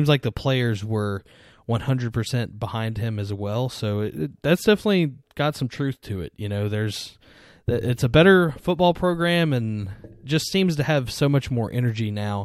like the players were 100% behind him as well. So it, it, that's definitely got some truth to it. You know, there's it's a better football program and just seems to have so much more energy now.